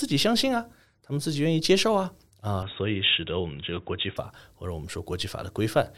己相信啊，他们自己愿意接受啊，啊，所以使得我们这个国际法或者我们说国际法的规范，